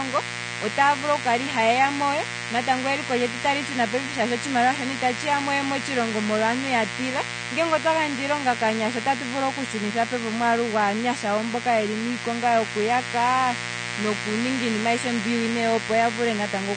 otaa vulu oku kala iha yeyamo we, natango eliko lyotshilongo tali tshuna pevi, shaashi otshimaliwa shono ita tshiyamo we motshilongo molwa aantu ya tila, ngeenge otwa gandja iilonga kaanyasha otatu vulu oku tshunitha pevi omwaalu gwaanyasha mboka yeli miikonga yoku yaka noku ninga iinima iiwinayi opo ya vule natango